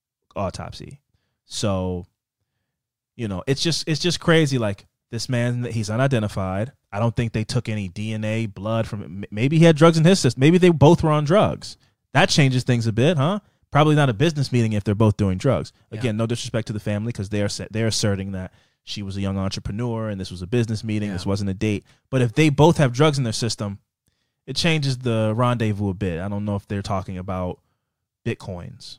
autopsy, so you know it's just it's just crazy. Like this man, he's unidentified. I don't think they took any DNA, blood from. Maybe he had drugs in his system. Maybe they both were on drugs. That changes things a bit, huh? Probably not a business meeting if they're both doing drugs. Again, yeah. no disrespect to the family because they are they're asserting that she was a young entrepreneur and this was a business meeting. Yeah. This wasn't a date. But if they both have drugs in their system, it changes the rendezvous a bit. I don't know if they're talking about bitcoins.